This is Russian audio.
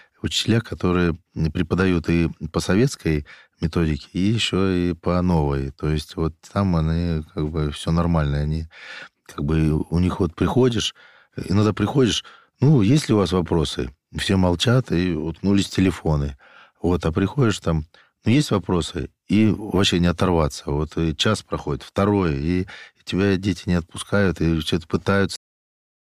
учителя, которые преподают и по советской методики, и еще и по новой. То есть вот там они как бы все нормально. Они как бы у них вот приходишь, иногда приходишь, ну, есть ли у вас вопросы? Все молчат и уткнулись телефоны. Вот, а приходишь там, ну, есть вопросы, и вообще не оторваться. Вот и час проходит, второе и, тебя дети не отпускают, и что-то пытаются